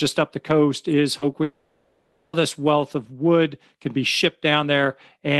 just up the coast, is Hoquiam. this wealth of wood can be shipped down there.